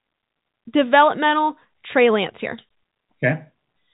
developmental Trey Lance here. Okay.